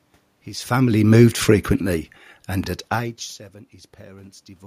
His family moved frequently, and at age seven his parents